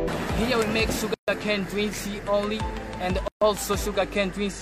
Here we make sugarcane tea only and also sugarcane tea